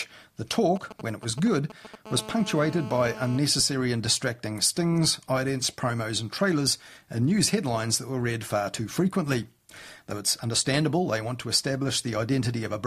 The talk, when it was good, was punctuated by unnecessary and distracting stings, idents, promos, and trailers, and news headlines that were read far too frequently. Though it's understandable they want to establish the identity of a